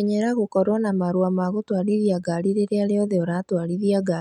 Menyera gũkorwo na marũa ma gũtwarithia ngari rĩrĩa rĩothe ũratwarithia ngari